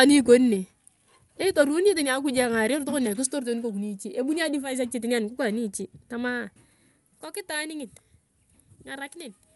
ni ikoni ne, ni itorunio tuni akuj engari erot konia kistour tani nikoku niche ebuni advice ache tani a nikoku anichi tamaa kok itaan ngin kingarak nen